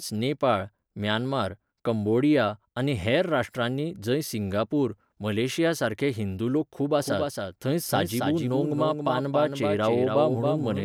Nepal, Myanmar, Cambodia आनी हेर राश्ट्रांनी, जंय सिंगापूर, मलेशियासारके हिंदू लोक खूब आसात, थंय साजीबू नोंगमा पानबा चेइराओबा म्हणून मनयतात.